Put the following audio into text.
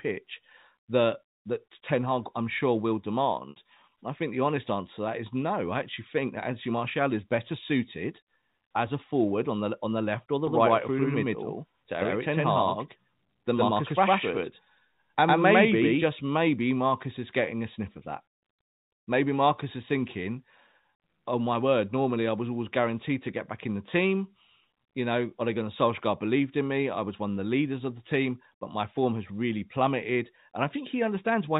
pitch that that Ten Hag I'm sure will demand? I think the honest answer to that is no. I actually think that Anthony Martial is better suited as a forward on the on the left or the right or through the middle to Erik Ten Hag than Marcus Rashford. And maybe, just maybe, Marcus is getting a sniff of that. Maybe Marcus is thinking, oh my word, normally I was always guaranteed to get back in the team. You know, Ole Gunnar Solskjaer believed in me. I was one of the leaders of the team, but my form has really plummeted. And I think he understands why